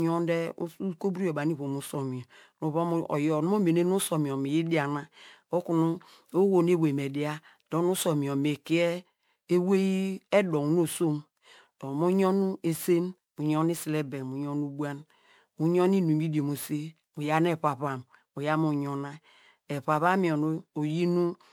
uyon de ukoburuyo banu ivom usom yor, oyor nu mo mene nu usom yor miyi diana okunu oho nu ewey me dia dor nu usom yor mi kie ewey edonw nu osom dor mu yon esen mu yon, isilebem, mu yon ubuan, mu yon inum nu mi diomose, uyaw nu evavam uyaw mu yona, evavam yor nu oyin